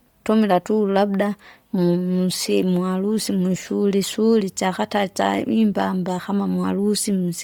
tumila tu labda, mumusimwa mwalusi mwishuli shuli isyakata itsaimbamba kama mwarusi